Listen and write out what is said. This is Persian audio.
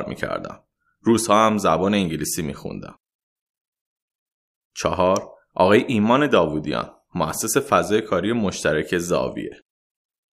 میکردم. روزها هم زبان انگلیسی میخوندم. چهار آقای ایمان داوودیان مؤسس فضای کاری مشترک زاویه